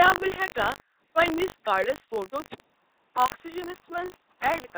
کیٛاہ بہٕٕ ہٮ۪کا پننِس کارڑس فوٹو تُلِتھ آکسِجنَس منٛز ایڈ